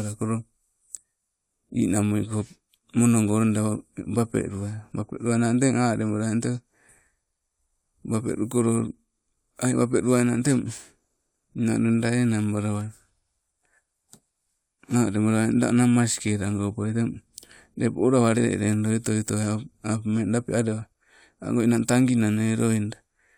nii namuliko, monongo loida, wapeluwai. Wapeluwainang teng alenuwai la eng tee, wapeluloko aii wapelu wainang teng, ninang loida enang balawai, alebalawai danang, maskelago poi, teng lepo olowa leledui otoitoai apema, eng api alewa ango enna taginane loida,